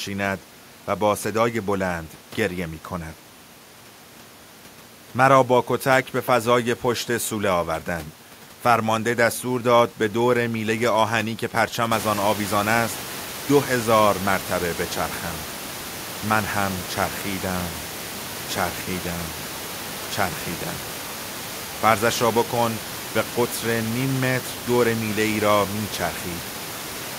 نشیند و با صدای بلند گریه می کند. مرا با کتک به فضای پشت سوله آوردند. فرمانده دستور داد به دور میله آهنی که پرچم از آن آویزان است دو هزار مرتبه به چرخم. من هم چرخیدم، چرخیدم، چرخیدم فرزش را بکن به قطر نیم متر دور میله ای را میچرخی